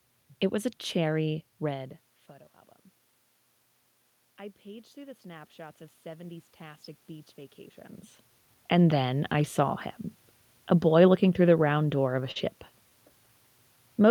It was a cherry red photo album. I paged through the snapshots of 70s tastic beach vacations, and then I saw him a boy looking through the round door of a ship. Most